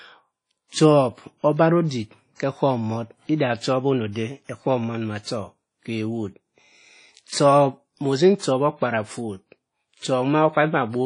chop obara odik kheghom mort. ida chop onodeh eghom mort ndo cho hewurr. chop mosim chop okpara fot,